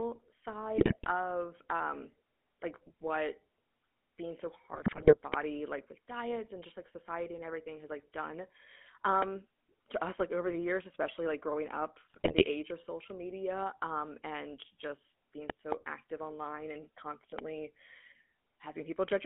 side of um, like what being so harsh on your body, like with diets and just like society and everything has like done um, to us like over the years, especially like growing up in the age of social media um, and just being so active online and constantly having people judge